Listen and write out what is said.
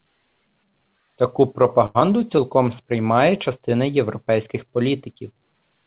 Таку пропаганду цілком сприймає частина європейських політиків.